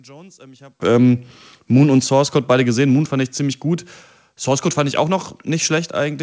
Jones, ähm, ich habe ähm, Moon und Source Code beide gesehen. Moon fand ich ziemlich gut. Source Code fand ich auch noch nicht schlecht eigentlich